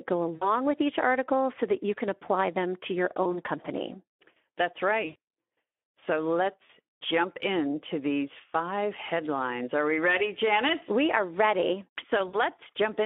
go along with each article so that you can apply them to your own company. That's right. So let's jump into these five headlines. Are we ready, Janet? We are ready. So let's jump